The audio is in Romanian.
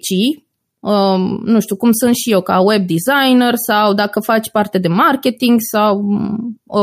um, nu știu, cum sunt și eu ca web designer sau dacă faci parte de marketing sau